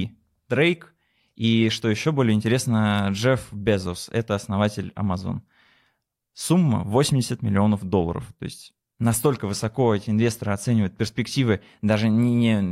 Дрейк, и, что еще более интересно, Джефф Безос, это основатель Amazon. Сумма 80 миллионов долларов. То есть настолько высоко эти инвесторы оценивают перспективы даже не, не